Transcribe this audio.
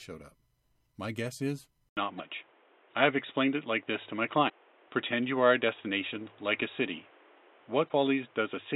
showed up? My guess is not much. I have explained it like this to my clients. Pretend you are a destination, like a city. What qualities does a city